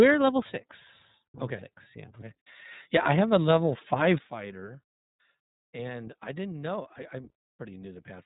We're level six. Level okay. Six. Yeah. Okay. Yeah, I have a level five fighter, and I didn't know. I, I'm pretty new to